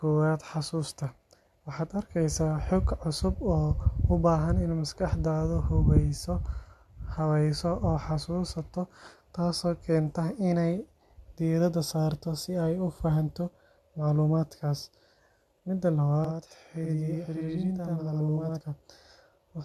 Xasuusta Waxaad arkeysaa xog cusub oo u baahan in maskaxdaadu habayso oo xasuusato, taasoo keenta inay diiradda saarto si ay u fahanto macluumaadkaas. Xidhiidhinta Macluumaadka